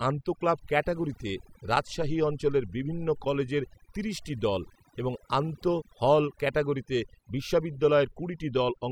আন্তঃক্লাব ক্যাটাগরিতে রাজশাহী অঞ্চলের বিভিন্ন কলেজের তিরিশ টি দল এবং আন্তঃহল ক্যাটাগরিতে বিশ্ববিদ্যালয়ের কুড়িটি দল